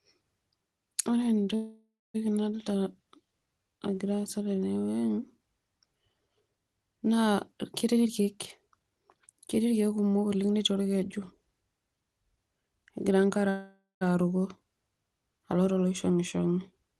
ore entoki naadolita egira aasa tenewui, naa ketii irkeek, ketii irkeek kumok oleng netii orkeju. negira enkare aruko alo toloshong'ishong'i